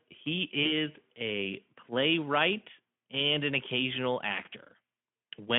he is a playwright and an occasional actor when